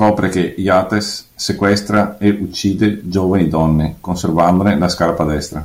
scopre che Yates sequestra e uccide giovani donne, conservandone la scarpa destra.